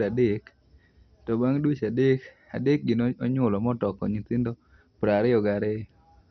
adek. To bang' dweche adek, adekgi nonyuolo motoko nyithindo prariyo gariyo.